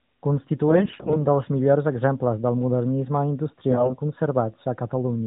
Constitueix un dels millors exemples del modernisme industrial conservats a Catalunya.